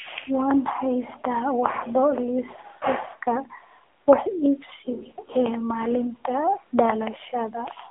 Wan haystaa waxbo liisaska wax iibsiga ee malinta dhalashada